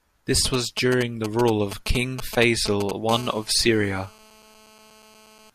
This was during the rule of King Feisal I of Syria.